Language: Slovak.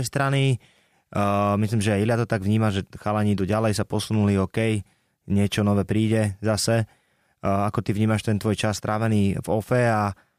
strany. Uh, myslím, že aj Ilia to tak vníma, že chalani idú ďalej, sa posunuli, OK, niečo nové príde zase ako ty vnímaš ten tvoj čas strávený v OFE a,